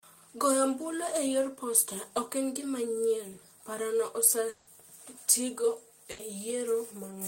Goyo ombulu e yor posta ok en gima nyien- parono osetigo e yiero mang'eny.